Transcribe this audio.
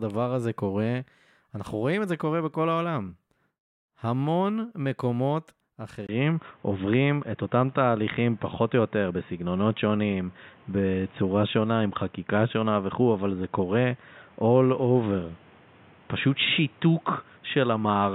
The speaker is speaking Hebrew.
הדבר הזה קורה אנחנו רואים את זה קורה בכל העולם. המון מקומות אחרים עוברים את אותם תהליכים פחות או יותר בסגנונות שונים, בצורה שונה, עם חקיקה שונה וכו', אבל זה קורה all over. פשוט שיתוק של